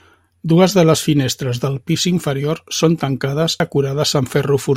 Dues de les finestres del pis inferior són tancades decorades amb ferro